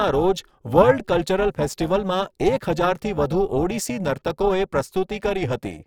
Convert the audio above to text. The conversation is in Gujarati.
રોજ વર્લ્ડ કલ્ચરલ ફેસ્ટિવલમાં એક હજારથી વધુ ઓડિસી નર્તકોએ પ્રસ્તુતિ કરી હતી.